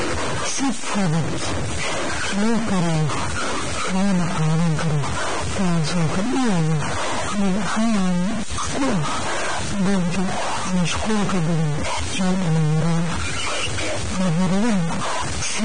si fudud loo kariyo loona qaadan karo, taasoo ka dhigaysa mid caan ku ah dadka mashquulka badan iyo dhalinyarada. Meheradaha